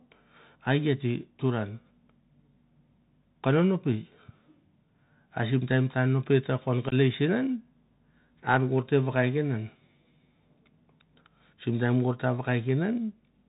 a i a te turan kono nepe a sim taim ta nepe ta kon kelei sen an a gor te vakaik inan sim taim gor ta vakaik inan